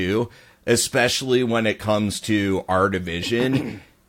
too, especially when it comes to our division.